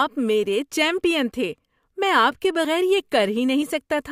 میرے چیمپئن تھے! میں آپ کے بغیر یہ کر ہی نہیں سکتا تھا۔